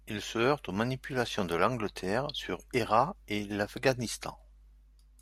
il se heurte aux manipulations de l'Angleterre sur Hérat et l'Afghanistan.